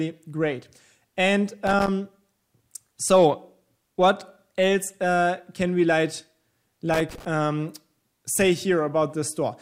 great. And um, so, what else uh, can we like, like um, say here about the store?